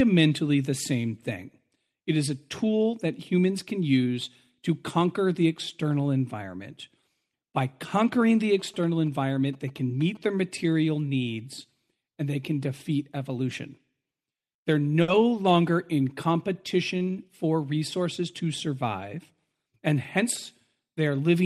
fundamentally the same thing. It is a tool that humans can use to conquer the external environment. By conquering the external environment, they can meet their material needs and they can defeat evolution. They're no longer in competition for resources to survive, and hence they are living